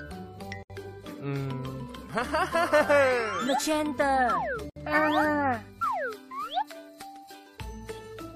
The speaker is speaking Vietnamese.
Hmm. Magenta! Ah!